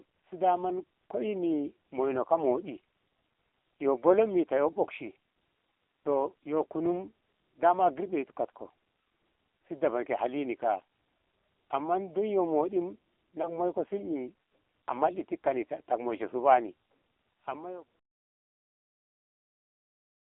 si daman ko ini moino ka modi yo bolon ta bokshi yo kunu a girbeti katko si daban ke halinni ka a amma dai yoh mohdi na moisi a maldeti kanni ta koh moishe subani amma so bolo a ana ta moini bokshi ma